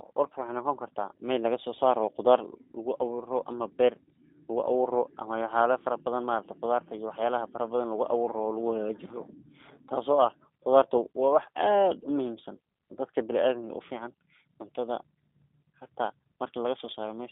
horta waxay noqoni kartah mel lagasosar rawo qudaar lugu awur rawo ama ber lugu awur rawo ama wax yala bathan maaragte qudarta iyo wax yala fara bathan lugu awur rawo lugu hagajin rawo. Tas oo ah qudarta wa wax ad u muhimsan oo dadka bini adamka u fican, cuntadha hata marki lagasosaro